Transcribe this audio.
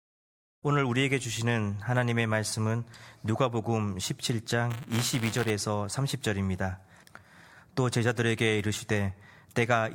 오늘 우리에게 주시는 하나님의 말씀은 누가복음 17장 22절에서 30절입니다. 또 제자들에게 이르시되 때가